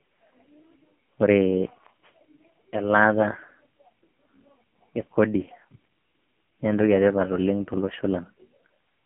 Ore elaata e Kodi naa entoki e tipat tolosho lang'